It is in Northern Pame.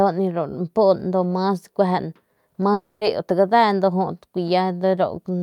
ru moun mas arit ya